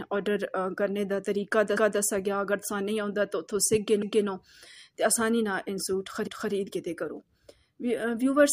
order کرنے کا طریقہ دسا گیا اگر تی آتا تو اتو سو تو آسانی نا سٹ خرید کے تو کرو ویورس